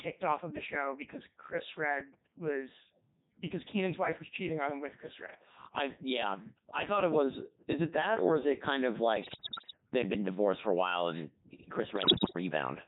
kicked off of the show because Chris Redd was because Kenan's wife was cheating on him with Chris Redd. I yeah, I thought it was. Is it that, or is it kind of like they've been divorced for a while and Chris Redd is the rebound,